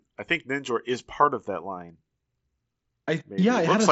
I think Ninja is part of that line. I Maybe. yeah, it, it looks like